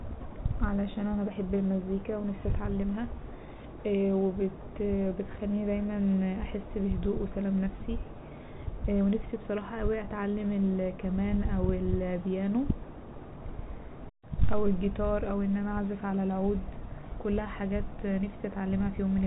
علشان انا بحب المزيكا ونفسي اتعلمها وبت- وبتخليني دايما احس بهدوء وسلام نفسي ونفسي بصراحة اوي اتعلم الكمان او البيانو أو الجيتار أو ان انا اعزف على العود كلها حاجات نفسي اتعلمها في يوم من